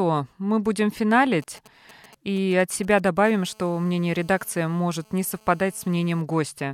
мы будем финалить? И от себя добавим, что мнение редакции может не совпадать с мнением гостя.